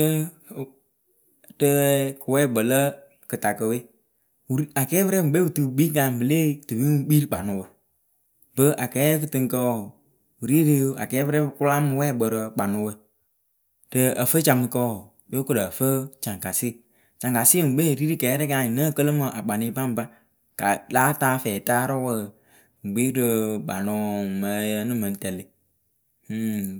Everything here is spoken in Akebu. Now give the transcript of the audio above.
rɨ rɨ wɛɛkpǝ lǝ kɨtakǝ we, akɛɛpɨrɛɛ pɨŋkpɛ pɨtɨ pɨ kpii kanyɩ pɨ lée tɨ pɨŋ kpii rɨ kpanʊ bɨ akɛɛ kɨtɨŋkǝ wɔɔ pɨ ri rɨ akɛɛpɨrɛ pɨ kʊla mɨ wɛɛkpǝ rɨ kpanʊwǝ Rɨ ǝfǝcamɨkǝ wɔɔ yo korǝfǝ caŋkasɩ. Caŋkasɩ ŋwɨŋkpe ri rɨ kɛɛrɛŋ kanyɩŋ nǝ́ǝ kǝlɨ makpanɩ baŋba ka láa taa fɛtaarɨwǝ ŋkpiirɨ kpanʊ mǝyǝ ǝnɨ mɨŋ tɛlɩ